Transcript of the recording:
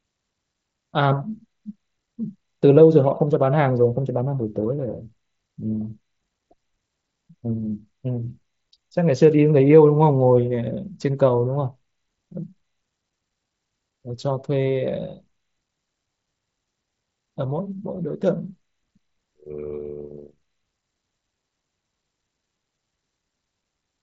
à, từ lâu rồi họ không cho bán hàng rồi không cho bán hàng buổi tối rồi ừ. Ừ. Ừ. chắc ngày xưa đi với người yêu đúng không ngồi ờ, trên cầu đúng không Rồi cho thuê ờ, ở mỗi mỗi đối tượng Ừ.